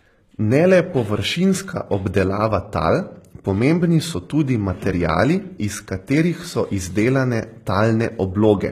Ne le površinska obdelava tal, pomembni so tudi materiali, iz katerih so izdelane talne obloge.